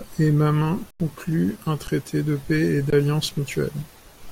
et Mamūn concluent un traité de paix et d'alliance mutuelle.